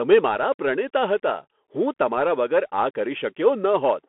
તમે મારા પ્રણેતા હતા! હું તમારા વગર આ કરી શક્યો ન હોત.